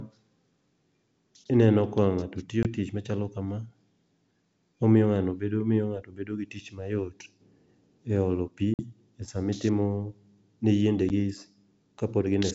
ineno ka ng'ato tiyo tich machalo kama, omiyo ng'ano omiyo ng'ato bedo gi tich ma yot e olo pi e sami timo ne yiende gi kapod gin e